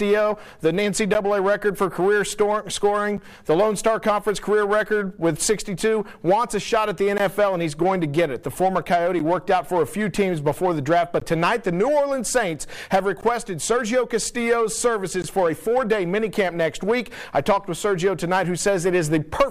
Castillo, the NCAA record for career scoring, the Lone Star Conference career record with 62, wants a shot at the NFL, and he's going to get it. The former Coyote worked out for a few teams before the draft, but tonight the New Orleans Saints have requested Sergio Castillo's services for a four-day minicamp next week. I talked with Sergio tonight, who says it is the perfect